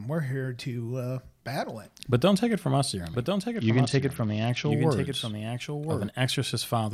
and we're here to uh, battle it. But don't take it from us, Jeremy. You can take it from the actual words of an exorcist father